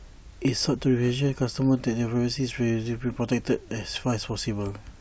IT sought to reassure customers that their privacy is being protected as far as possible